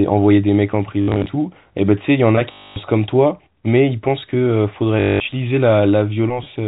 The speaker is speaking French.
envoyer des mecs en prison et tout, eh ben, tu sais, il y en a qui pensent comme toi, mais ils pensent que euh, faudrait utiliser la, la violence